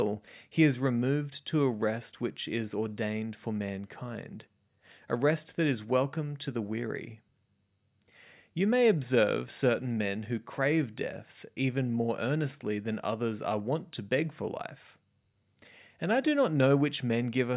he is removed to a rest which is ordained for mankind, a rest that is welcome to the weary, you may observe certain men who crave death even more earnestly than others are wont to beg for life. And I do not know which men give